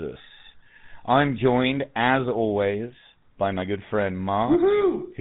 Moses I'm joined, as always, by my good friend Mark. Woohoo!